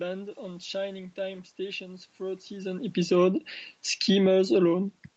Band on Shining Time Station's third season episode "Schemer's Alone".